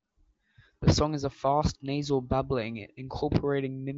The song is a fast nasal babbling incorporating